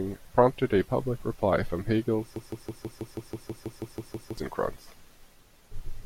prompted a public reply from Hegel's Rosenkranz.